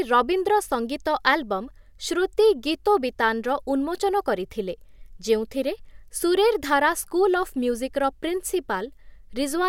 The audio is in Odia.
ରବୀନ୍ଦ୍ର ସଙ୍ଗୀତ ଆଲ୍‌ବମ 'ଶ୍ରୁତି ଗୀତୋବିତାନ'ର ଉନ୍ମୋଚନ କରିଥିଲେ, ଯେଉଁଥିରେ ଶୁରେର ଧାରା ସ୍କୁଲ ଅଫ୍‌ ମ୍ୟୁଜିକର ପ୍ରିନ୍‌ସିପାଲ 'ରିଜ୍‌ଓ୍ୱାନା